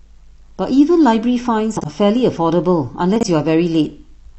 but even library fines are fairly affordable unless you are very late